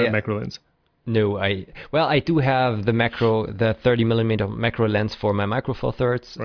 uh, macro lens? No, I well, I do have the macro, the 30 millimeter macro lens for my Micro Four Thirds, right.